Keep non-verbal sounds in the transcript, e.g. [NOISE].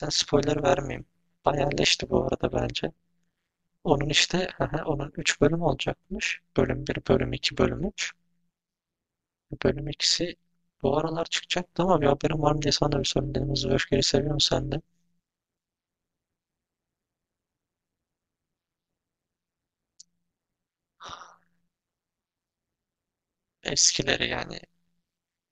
spoiler vermeyeyim. Bayağı leşti bu arada bence. Onun işte [LAUGHS] onun 3 bölüm olacakmış. Bölüm bir bölüm iki bölüm üç Bölüm ikisi bu aralar çıkacaktı ama bir haberim var mı diye sana da bir sorayım dedim. Hızlı ve Öfkeli seviyor musun sen de? Eskileri yani